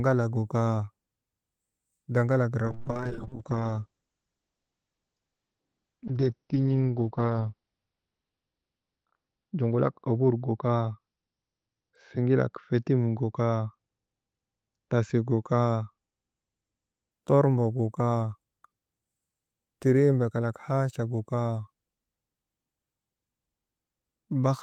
daŋalagu kaa daŋalak rabaayek gu kaa, dek tin̰iŋgu kaa juŋulak obur gu kaa, siŋilak fetim gu kaa tasik gu kaa, tornbok gu kaa, tirembek kalak haachak gu kaa,